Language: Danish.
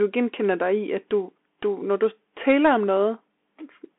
du genkende dig i, at du du, når du taler om noget,